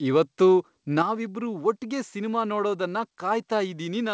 ಇವತ್ತು ನಾವಿಬ್ರೂ ಒಟ್ಗೆ ಸಿನ್ಮಾ ನೋಡೋದನ್ನ ಕಾಯ್ತಾ ಇದೀನಿ